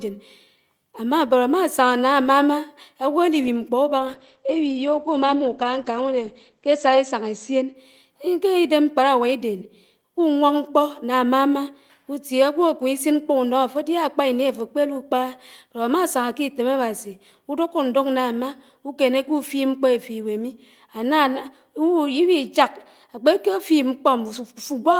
bót ámásáñá ná ámámá ágwó áliwib mkpó úbáñá, éwó iyó kúmámá úká ñkáñ ùdé, késé ásáñá éssien, k’idém mkpáráwá ídén, k’úwóñ mkpó ná ámámá ágwó kími isin mkpó únó áfó díá ákpá íní áfó kpérúkpáhá, bót ámásóñá k’ítém Awási, údúkó údúkó n̄dúk ná ámá, úkénéké úfíb mkpó éfíbé mí úgwúk